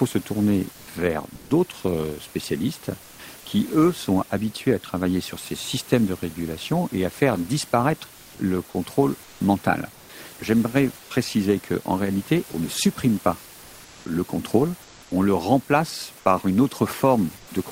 se tourner vers d'autres euh, spécialistes qui, eux, sont habitués à travailler sur ces systèmes de régulation et à faire disparaître le contrôle J'aimerais préciser qu'en réalité, on ne supprime pas le contrôle, on le remplace par une autre forme de